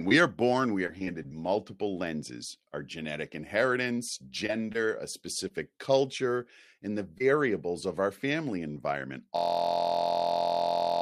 we are born, we are handed multiple lenses our genetic inheritance, gender, a specific culture, and the variables of our family environment,